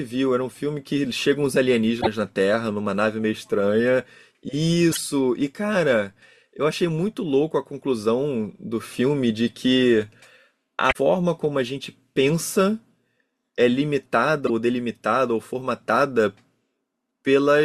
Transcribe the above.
viu, era um filme que chegam uns alienígenas na Terra, numa nave meio estranha. Isso! E cara, eu achei muito louco a conclusão do filme de que a forma como a gente pensa é limitada ou delimitada ou formatada pelas,